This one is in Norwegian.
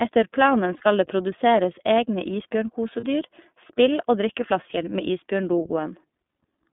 Etter planen skal det produseres egne isbjørnkosedyr, spill og drikkeflasker med isbjørnlogoen.